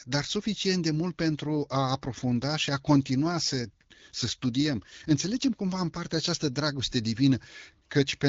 dar suficient de mult pentru a aprofunda și a continua să, să studiem. Înțelegem cumva în parte această dragoste divină, căci